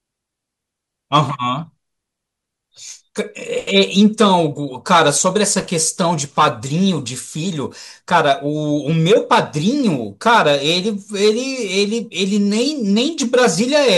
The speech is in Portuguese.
aham. É, é, então, Gu, cara, sobre essa questão de padrinho, de filho, cara, o, o meu padrinho, cara, ele, ele, ele, ele nem, nem de Brasília